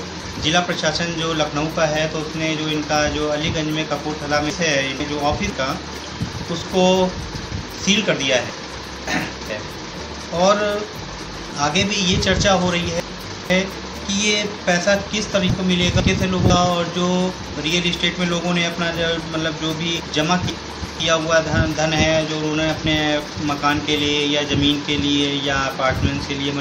जिला प्रशासन जो लखनऊ का है तो उसने जो इनका जो अलीगंज में कपूरथला में जो ऑफिस है इनका उसको सील कर दिया है और आगे भी ये चर्चा हो रही है कि ये पैसा किस तरीके से लोगों को मिलेगा और जो रियल इस्टेट में लोगों ने अपना जो मतलब जो भी जमा किया हुआ धन धन है जो उन्होंने अपने मकान के लिए या ज़मीन के लिए या अपार्टमेंट्स के लिए